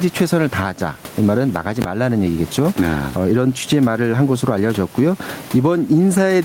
최선을 다하자. 이 말은 나가지 말라는 얘기겠죠. 네. 어, 이런 취지의 말을 한 것으로 알려졌고요. 이번 인사에